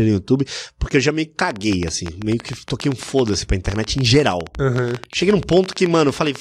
no YouTube, porque eu já meio que caguei, assim, meio que toquei um foda-se pra internet em geral. Uhum. Cheguei num ponto que, mano, eu falei,